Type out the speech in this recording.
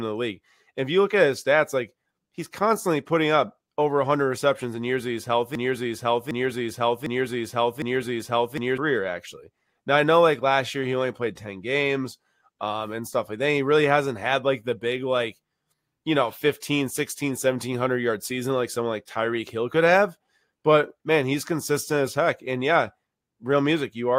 into the league. If you look at his stats, like he's constantly putting up over 100 receptions years that he's healthy, career, actually. Now, I know like last year he only played 10 games um, and stuff like that. He really hasn't had like the big, like, you know, 15, 16, 1700 yard season like someone like Tyreek Hill could have. But man, he's consistent as heck. And yeah, real music, you are